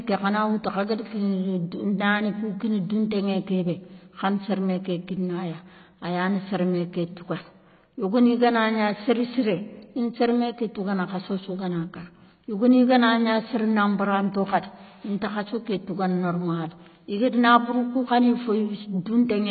ké khana, woutou khana kigni, nani kou kina dountéŋé ké bé, khani sérémé ké kinaya, ayani sérémé ké tougana, yogoni ganagna séré siré ina sérémé ké, tougana khasso sou gana kara yogoni gana gna soro nanbaranto khady intakha khasso ké tougana normal, i gada nabourou kou khalifa dountéŋé